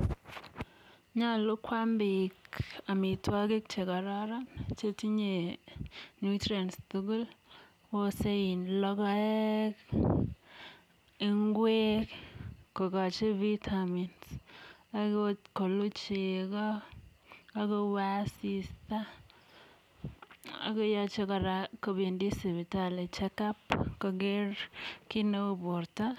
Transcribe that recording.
nyaluu kwaam piik amitwagik chekararan amun amitwagik chekararan kotinyeee (nutrients) chekararan ako tugul chemiteei ngweeek ,logoeek, yacheii kopendii sipitali (chechk up) ako nyaluu kopendii sipitalii kora kokere kericheeek